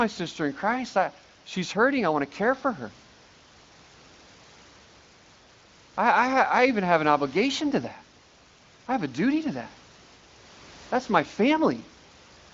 my sister in Christ. I, she's hurting. I want to care for her. I, I, I even have an obligation to that. I have a duty to that. That's my family.